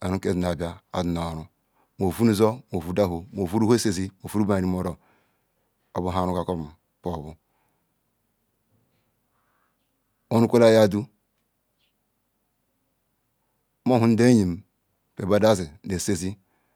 ura ke za ne ba a zi no oru ma ovanoso ma ovudaho ma vara ba esezi ovum ba reme oru obu nha arasakom moru kwela yada mohu ndeyim pubeze na eszzi